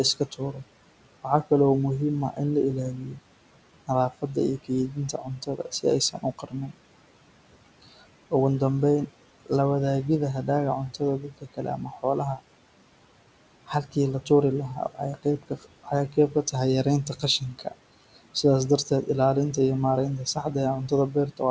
iska tuuro. Waxaa kale oo muhiim ah in la ilaaliyo nadaafadda iyo kaydinta cuntada si aysan u qarmiin. Ugu dambayn, la wadaagidda hadhaaga cuntada dadka kale ama xoolaha, halkii lagu tuuri lahaa, waxay qayb ka tahay yareynta qashinka. Sidaas darteed, ilaalinta iyo maaraynta saxda ah ee cuntada beerta waa